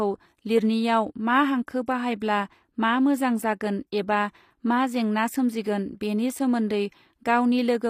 लिरनिइयाव मा हांखो बाहायब्ला मा मोजां जागोन ऐबा मा जेंना सोमजिगोन बेनि सोमोन्दै गावनि